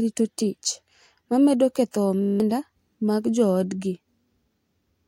rito tich, ma medo ketho omenda mag joodgi.